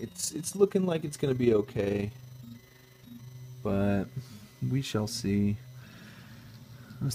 It's, it's looking like it's going to be okay, but we shall see. I was